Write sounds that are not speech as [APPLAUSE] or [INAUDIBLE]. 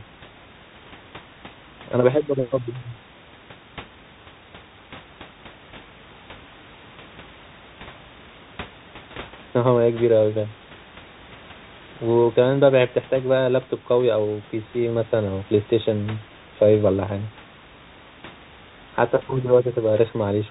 انا بحب [LAUGHS] اه هي كبيرة أوي فعلا وكمان بقى بقى بتحتاج بقى لابتوب قوي أو بي سي مثلا أو بلاي ستيشن 5 ولا حاجة حتى الفون دلوقتي تبقى رخمة عليه